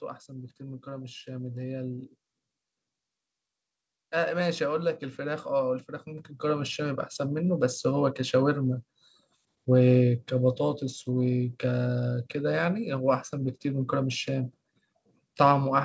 أحسن بكتير من كرم الشام اللي هي ال... آه ماشي أقول لك الفراخ أه الفراخ ممكن كرم الشام يبقى أحسن منه بس هو كشاورما وكبطاطس وكده يعني هو أحسن بكتير من كرم الشام طعمه